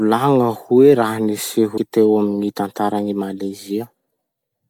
mivolagna hoe raha-niseho teo amy gny tantaran'i Malezia?